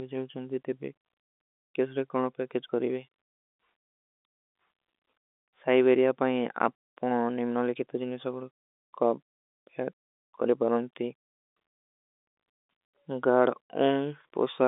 ଭାଵେଜେଵ ଚୁନ ଦେତେ ଭେ କ୍ଯୋଂସରେ କୌନୋଂ ପୈକେଜ କରୀବେ। ସାଇବେରିଯା ପାଇଂ ଆପକା ନିମନାଲେ କେତା ଜୀନେ ସବର କବ। ପ୍ଯାର କରେ ବାରୋଂତୀ। ଗାଡ ଉଂସ, ପୂସାକ,